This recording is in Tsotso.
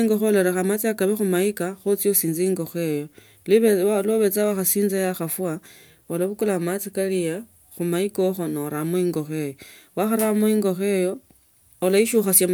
ingokho ekha machi yake kabe khumaika alafu uchie usinje ingokho eyo liba nobecha wakhasinga yakhafwa ulabukula machi kalya khumaika ukwo noramu ingokho iyo wakharamu ingokho eyo ulaishukhasia